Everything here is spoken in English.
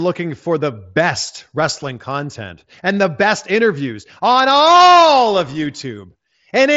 looking for the best wrestling content and the best interviews on all of YouTube and in